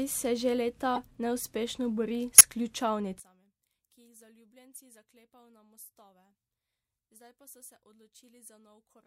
se že leta neuspešno bori s ključavnicami, ki jih zaljubljenci zaklepajo na mostove, zdaj pa so se odločili za nov